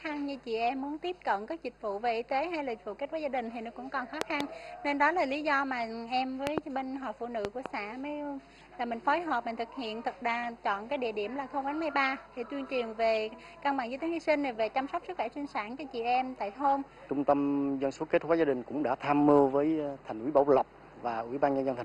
khăn như chị em muốn tiếp cận các dịch vụ về y tế hay là dịch vụ kết với gia đình thì nó cũng còn khó khăn nên đó là lý do mà em với bên hội phụ nữ của xã mới là mình phối hợp mình thực hiện thực đà chọn cái địa điểm là thôn bánh mây ba để tuyên truyền về căn bằng giới tính khi sinh này về chăm sóc sức khỏe sinh sản cho chị em tại thôn trung tâm dân số kết với gia đình cũng đã tham mưu với ờ, thành ủy bảo lộc và ủy ban nhân dân thành